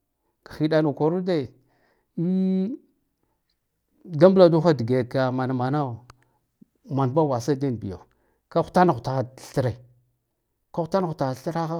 khiɗana kwarude li da mbladuha dge ka mana mano man ba wasa din biya ka ghutanghutakhat thre ka ghutan ghutakha thragho